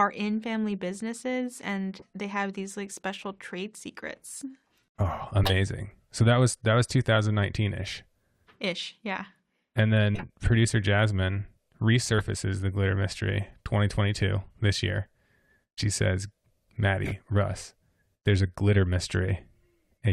are in family businesses and they have these like special trade secrets. Oh, amazing. So that was that was 2019-ish. Ish, yeah. And then producer Jasmine resurfaces the glitter mystery 2022 this year. She says, "Maddie, Russ, there's a glitter mystery and